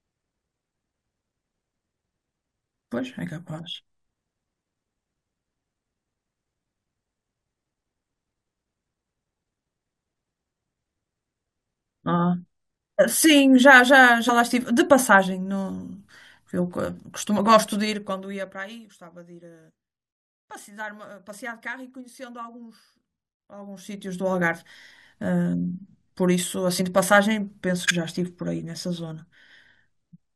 pois, é capaz. Ah. Sim, já, já, já lá estive. De passagem, não... eu co- costumo, gosto de ir quando ia para aí, gostava de ir a passear, uma- passear de carro e conhecendo alguns, alguns sítios do Algarve. Ah, por isso, assim, de passagem, penso que já estive por aí nessa zona.